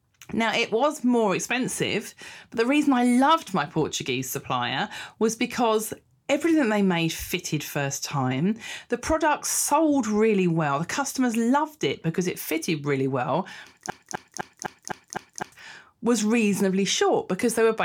Now, it was more expensive, but the reason I loved my Portuguese supplier was because everything they made fitted first time. The product sold really well. The customers loved it because it fitted really well. was reasonably short because they were